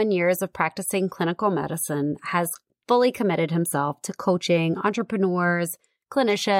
years of practicing clinical medicine, has fully committed himself to coaching entrepreneurs, clinicians,